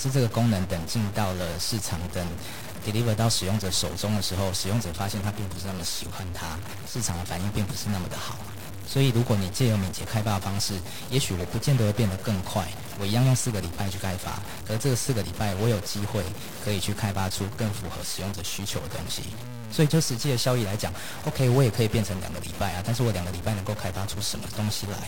是这个功能等进到了市场，等 deliver 到使用者手中的时候，使用者发现他并不是那么喜欢它，市场的反应并不是那么的好。所以如果你借由敏捷开发方式，也许我不见得会变得更快，我一样用四个礼拜去开发，可是这个四个礼拜我有机会可以去开发出更符合使用者需求的东西。所以，就实际的效益来讲，OK，我也可以变成两个礼拜啊，但是我两个礼拜能够开发出什么东西来，